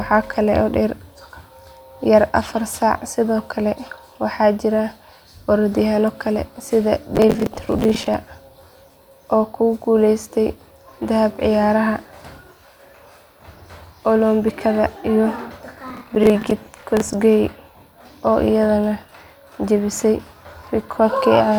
wax ka yar afar saac sidoo kale waxaa jira orodyahanno kale sida david rudisha oo ku guuleystay dahab ciyaaraha olombikada iyo brigid kosgei oo iyaduna jabisay rikooro caalami